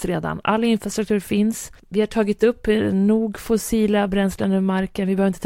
redan. All infrastruktur finns. Vi har tagit upp nog fossila bränslen ur marken. Vi behöver inte ta